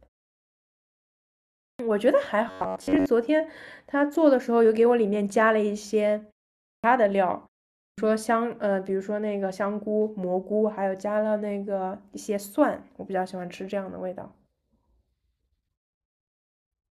我觉得还好。其实昨天他做的时候有给我里面加了一些他的料，比说香，呃，比如说那个香菇、蘑菇，还有加了那个一些蒜，我比较喜欢吃这样的味道。